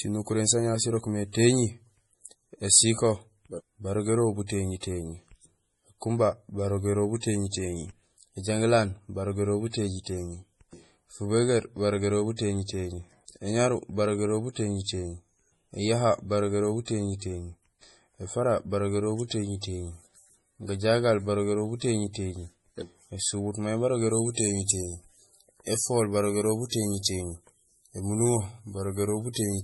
Sinukuréén sanja sirok mé téñi: ésiko barogérol butéñitéñi, ékumba, barogérol butéñitéñi, éjangilaan barogérol butéñitéñi, fubegeer barogérol butéñitéñi, éñaru barogérol butéñitéñi, éyaha barogérol butéñitéñi, éfara, barogérol butéñitéñi, gajagal barogérol butéñitéñi, ésubut may barogérol butéñitéñi, éfool barogérol butéñitéñi, émunduŋo barogérol butéñitéñi.